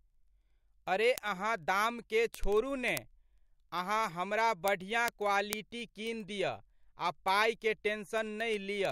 अरे अहाँ दामकेँ छोड़ु ने, अहाँ हमरा बढ़िआँ क्वालिटी कीन दिअ आ पाइके टेन्शन नहि लीअ।